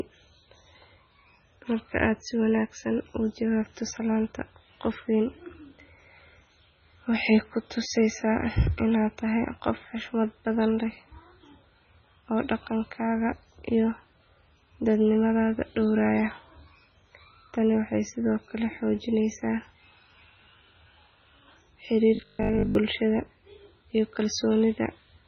Marka aad si wanaagsan uga jawaabto salaanta qof weyn waxay ku tusaysaa inaad tahay qof xushmad badan leh oo dhaqankaaga iyo dadnimadaada dhowraya. Tani waxay sidoo kale xoojinaysaa xiriirkaaga bulshada iyo kalsoonida